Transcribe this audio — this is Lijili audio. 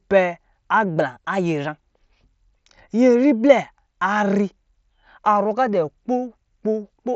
pɛ agbla a nyɛra. Nyɛriiblɛ a ri a zɔrɔ ga dɛ kpoo kpoo kpoo